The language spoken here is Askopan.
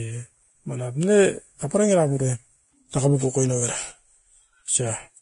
daka put